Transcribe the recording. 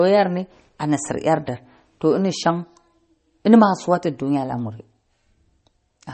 dawe ani sir yar dar to ini shan ah siwatu dunyar